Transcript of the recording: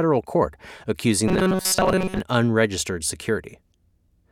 federal court, accusing them of selling an unregistered security.